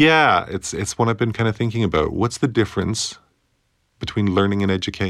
Yeah, it's it's one I've been kind of thinking about. What's the difference between learning and education?